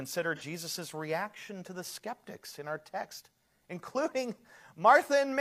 consider Jesus' reaction to the skeptics in our text including Martha and